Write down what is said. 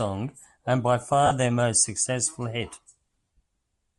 song and by far their most successful hit.